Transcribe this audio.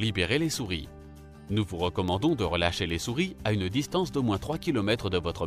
libérer les souris. Nous vous recommandons de relâcher les souris à une distance d'au moins 3 km de votre